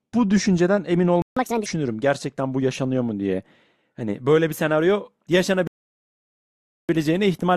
bu düşünceden emin olmak için hani düşünürüm. Gerçekten bu yaşanıyor mu diye. Hani böyle bir senaryo yaşanabileceğine ihtimal